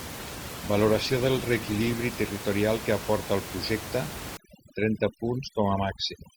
Valoració del reequilibri territorial que aporta el projecte, trenta punts com a màxim.